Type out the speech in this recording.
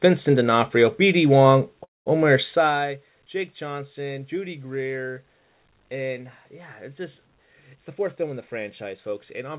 Vincent D'Onofrio, B.D. Wong, Omar Sy, Jake Johnson, Judy Greer, and yeah, it's just it's the fourth film in the franchise, folks. And